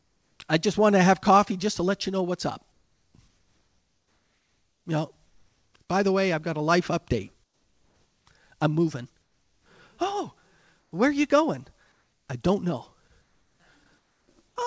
I just want to have coffee just to let you know what's up." You know, by the way, I've got a life update. I'm moving. Oh, where are you going? I don't know.